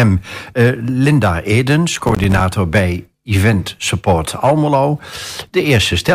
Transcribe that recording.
Eh, Linda Edens, coördinator bij Event Support Almelo. De eerste